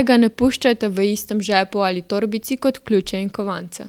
ga ne puščajte v istem žepu ali torbici kot ključe in kovance.